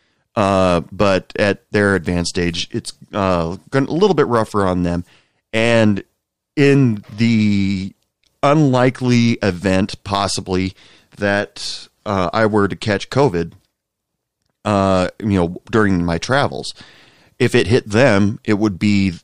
uh, but at their advanced age, it's uh, a little bit rougher on them. And in the unlikely event, possibly, that uh, I were to catch COVID, uh, you know, during my travels. If it hit them, it would be